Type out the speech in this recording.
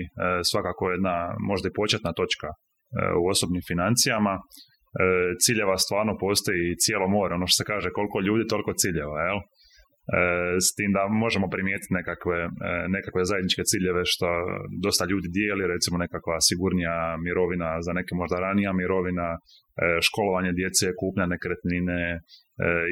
e, svakako jedna možda i početna točka u osobnim financijama. Ciljeva stvarno postoji cijelo more, ono što se kaže koliko ljudi toliko ciljeva, jel? E, s tim da možemo primijetiti nekakve, e, nekakve zajedničke ciljeve što dosta ljudi dijeli, recimo nekakva sigurnija mirovina za neke možda ranija mirovina, e, školovanje djece, kupnja nekretnine